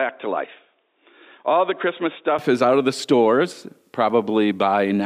back to life. All the Christmas stuff is out of the stores, probably by